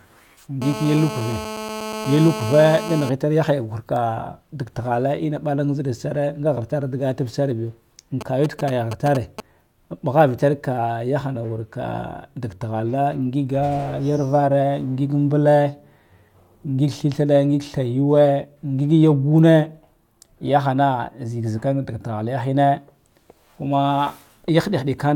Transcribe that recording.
gig ya lakave ya lukuve da nigha itar yaha wurka dik tighale ina ɓalaghida sare, nga ghirtaran diga tab tsitarbiyo nkayud kaya ghirtare mbughaf itar ka gahaɗa wurka dik tighale ngiga ya arvare ya mbule ig thithiɗe ngig thaguwe ngig ya gune ya hana zikzikan dik tighal yahine, kuma ya hiɗik hidikana